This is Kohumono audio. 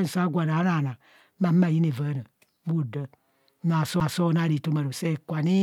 sa gwo ra na na, ma huma yina avaana bhoda, so na aru etoma sẹẹ kua